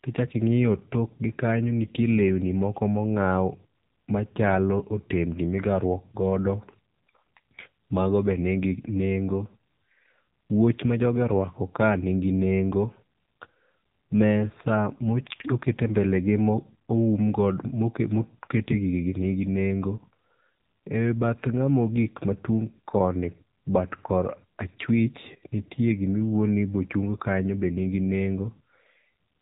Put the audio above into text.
kichaki ing'iyop tokgi kanyo nitie lewni moko mong'aw machalo otembni migawruokgodo mago be nigi nengo, wuoch ma jogi orwako ka nigi nengo. Mesa mokete mbelegi mokete gigi gi nigi nengo. E bath ng'amogik matung' koni bat kor achwich nitie gimiwuo ni bochung kanyo be nigi nengo.